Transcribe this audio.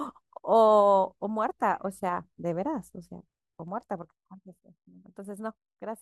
o, o muerta, o sea, de veras, o sea, o muerta, porque antes, eh, no. entonces no, gracias.